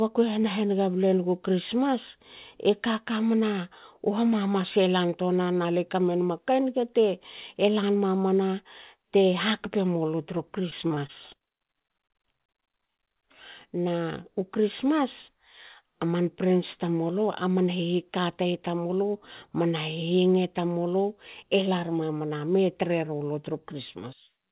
kue han- haniga ble nnugu christmas ekaka mna- u hamamas elan tuana nale kamenma ka niga te lan mamana te hakpe mulu tru christmas. Na u christmas. aman prens tamulu aman hihih katei tamulu. man hihi yenge tamulu. elar mamana me tre rulu tru christmas.